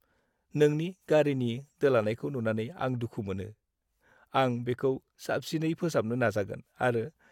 नोंनि गारिनि दोलानायखौ नुनानै आं दुखु मोनो। आं बेखौ साबसिनै फोसाबनो नाजागोन आरो